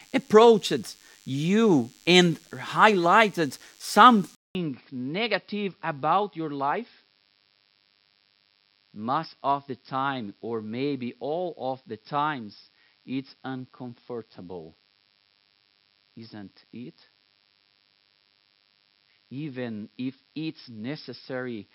approached you and highlighted something negative about your life? Most of the time, or maybe all of the times, it's uncomfortable, isn't it? Even if it's necessary,